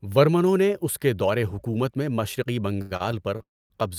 ورمنوں نے اس کے دور حکومت میں مشرقی بنگال پر قبضہ